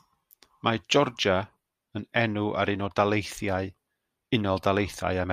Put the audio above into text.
Mae Georgia yn enw ar un o daleithiau Unol Daleithiau